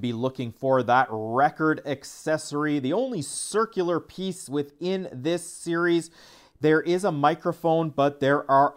be looking for that record accessory, the only circular piece within this series. There is a microphone, but there are